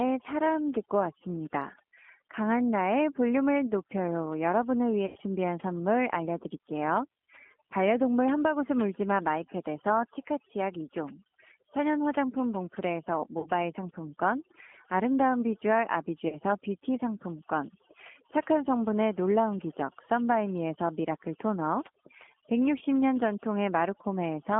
사람 듣고 왔습니다. 강한 나의 볼륨을 높여요. 여러분을 위해 준비한 선물 알려드릴게요. 반려동물 한바구스 물지마 마이패드에서 치카치약 2종, 천연 화장품 봉프레에서 모바일 상품권, 아름다운 비주얼 아비주에서 뷰티 상품권, 착한 성분의 놀라운 기적 썬바이미에서 미라클 토너, 160년 전통의 마루코메에서